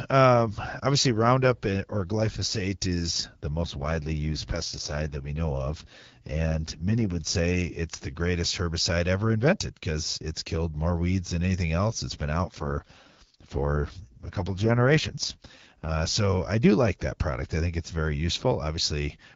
Um, obviously, Roundup eh, or glyphosate is the most widely used pesticide that we know of. And many would say it's the greatest herbicide ever invented because it's killed more weeds than anything else. It's been out for, for a couple generations. Uh, so I do like that product. I think it's very useful. Obviously,